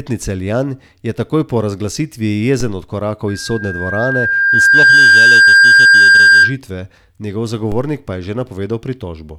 Celjan je takoj po razglasitvi jezen odkorakal iz sodne dvorane in sploh ni želel poslušati obrazložitve, njegov zagovornik pa je že napovedal pritožbo.